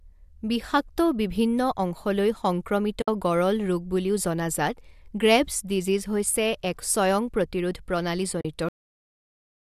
বিষাক্ত বিভিন্ন অংশলৈ সংক্ৰমিত গঁৰল ৰোগ বুলিও জনাজাত গ্ৰেভ্ছ ডিজিজ হৈছে এক স্বয়ংপ্ৰতিৰোধ প্ৰণালীজনিত